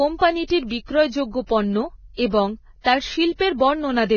কোম্পানিটির বিক্রয়যোগ্য পণ্য এবং তার শিল্পের বর্ণনা